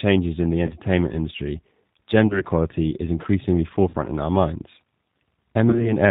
changes in the entertainment industry, gender equality is increasingly forefront in our minds. Emily and